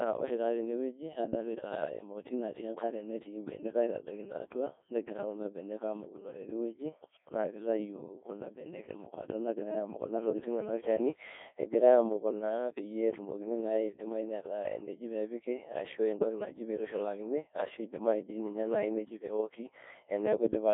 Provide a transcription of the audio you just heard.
Ore taa tenewueji, adolita emoti natii enkare netii benek aitadokino atua, negira kuna benek amukuno tenewueji, naa kitayu kuna benek emukata nagirai amuk kuna tokiting enolchani, egirai amuku naa peyie etumokini naa idimayu neeta eneji pepiki, ashu entoki naji peitushulakini, ashu idimayu di ninye nai neji peoki, eneeku idipa